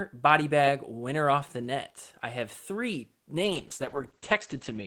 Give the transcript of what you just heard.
Body Bag Winner Off the Net. I have three names that were texted to me